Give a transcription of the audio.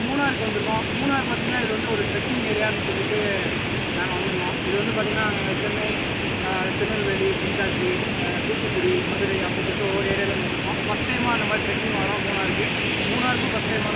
மூணாருக்கு வந்திருக்கோம் மூணார் பார்த்தீங்கன்னா இது வந்து ஒரு ட்ரெக்கிங் ஏரியான்னு சொல்லிட்டு நாங்கள் வந்துருக்கோம் இது வந்து பார்த்தீங்கன்னா சென்னை திருநெல்வேலி தென்காசி தூத்துக்குடி மதுரை அப்படி சொல்லிட்டு ஏரியாவில் வந்திருக்கோம் ஃபஸ்ட் டைமாக அந்த மாதிரி ட்ரெக்கிங் வரோம் மூணாருக்கு மூணாருக்கு ஃபஸ்ட் டைமாக